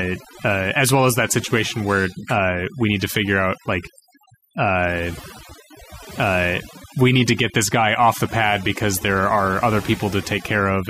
uh as well as that situation where uh, we need to figure out like uh, uh, we need to get this guy off the pad because there are other people to take care of